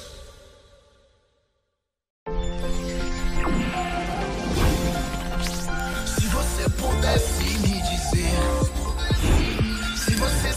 Se você